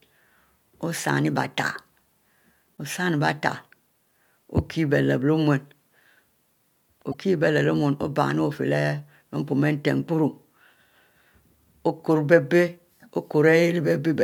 osinn bie tale, osinn bietale okie bielep leh omun obinne ofie leh bie opoon enreh pru okuru, bie bie leh bie